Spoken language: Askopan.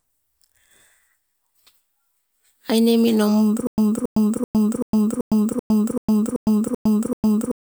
Aine min hombru